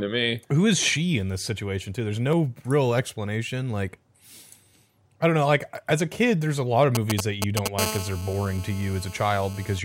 to me. Who is she in this situation too? There's no real explanation. Like, I don't know. Like as a kid, there's a lot of movies that you don't like because they're boring to you as a child because